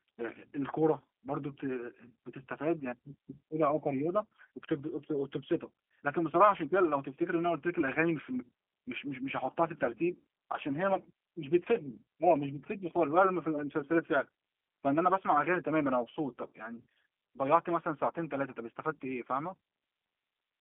آه، آه، الكوره برضو بت- بتستفاد يعني كده او كرياضه وبتب- وبت- وبتبسطك لكن بصراحه عشان كده لو تفتكر ان انا قلت لك الاغاني مش مش مش مش هحطها في الترتيب عشان هي مش بتفيدني اه مش بتفيدني خالص ولا لما في المسلسلات فعلا فان انا بسمع اغاني تمام انا مبسوط طب يعني ضيعت مثلا ساعتين ثلاثه طب استفدت ايه فاهمه